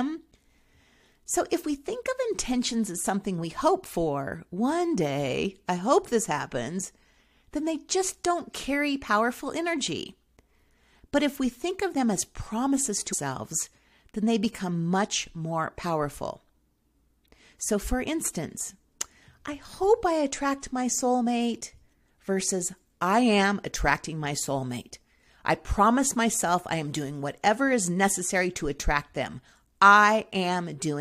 them. So, if we think of intentions as something we hope for, one day, I hope this happens, then they just don't carry powerful energy. But if we think of them as promises to ourselves, then they become much more powerful. So, for instance, I hope I attract my soulmate versus I am attracting my soulmate. I promise myself I am doing whatever is necessary to attract them. I am doing